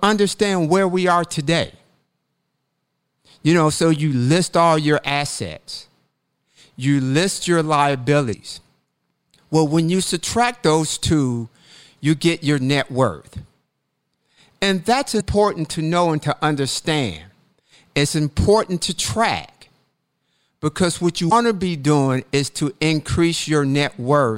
understand where we are today. You know, so you list all your assets, you list your liabilities. Well, when you subtract those two, you get your net worth. And that's important to know and to understand. It's important to track because what you want to be doing is to increase your net worth